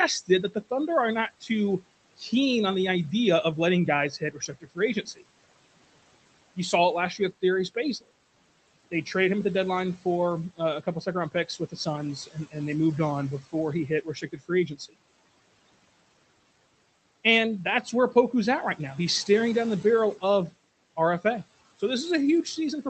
that the Thunder are not too keen on the idea of letting guys hit restricted free agency. You saw it last year with Darius Bazley. They traded him at the deadline for uh, a couple second round picks with the Suns, and, and they moved on before he hit restricted free agency. And that's where Poku's at right now. He's staring down the barrel of RFA. So this is a huge season for